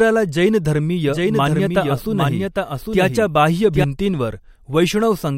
जैन धर्मीय मान्यता असूनही, त्याच्या बाह्य भिंतींवर वैष्णव